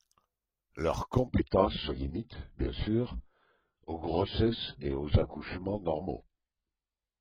Leur compétence se limite, bien sûr, aux grossesses et aux accouchements normaux.